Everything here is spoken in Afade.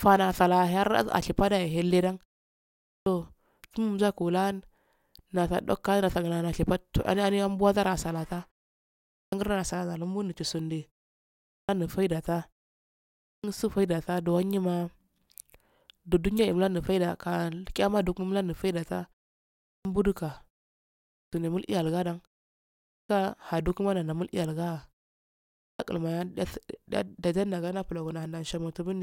Fna sala her ashepa de unle dan do kun a kula nasedo kan nasa gra kan nado pan do aliyanya nbo asala resha iraka nguna nason nbu jisu ndi naso fanda ka sufulefe du ka duwan ye ma dub dubdoma kiyama yindo faida ka mundi ka mun eehnalga ahlka maya daphi daji anga mun ogo nda sha muto mundi